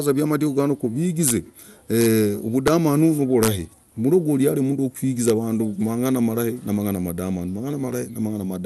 sai kuigize eee vidamanuu noo vurahi mlogoli alimunduu yakuingiza vaaduu mang'ana malai namang'ana madamanuu amang'ana malai namang'ana